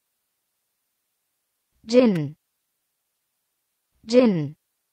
Jin. Jin.